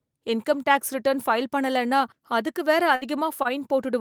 Income tax return file பண்ணலன்னா, அதுக்கு வேற அதிகமா ஃபைன் போட்டுடுவாங்க.